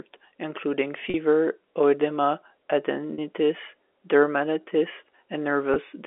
including fever, oedema, adenitis, dermatitis and nervous